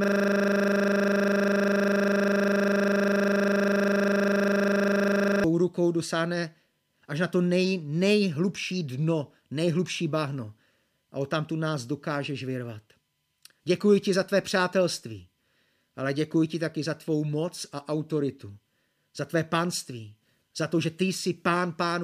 svou rukou dosáhne až na to nej, nejhlubší dno, nejhlubší bahno. A o tamtu nás dokážeš vyrvat. Děkuji ti za tvé přátelství, ale děkuji ti taky za tvou moc a autoritu, za tvé pánství, za to, že ty jsi pán pánů